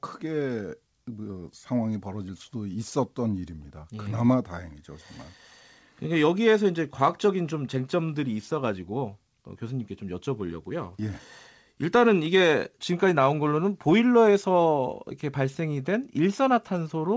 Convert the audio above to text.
크게 그 상황이 벌어질 수도 있었던 일입니다. 예. 그나마 다행이죠, 정말. 그러니까 여기에서 이제 과학적인 좀 쟁점들이 있어가지고 어, 교수님께 좀 여쭤보려고요. 예. 일단은 이게 지금까지 나온 걸로는 보일러에서 이렇게 발생이 된 일산화탄소로